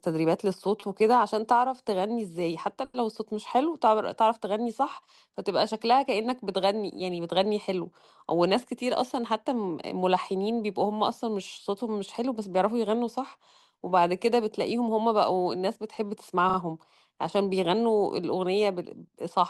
تدريبات للصوت وكده عشان تعرف تغني ازاي حتى لو الصوت مش حلو تعر- تعرف تغني صح فتبقى شكلها كأنك بتغني يعني بتغني حلو وناس كتير اصلا حتى م- ملحنين بيبقوا هم اصلا مش صوتهم مش حلو بس بيعرفوا يغنوا صح وبعد كده بتلاقيهم هم بقوا الناس بتحب تسمعهم عشان بيغنوا الأغنية بال- صح